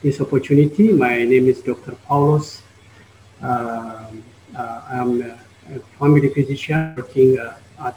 this opportunity. My name is Dr. Paulus. Uh, I'm a family physician working at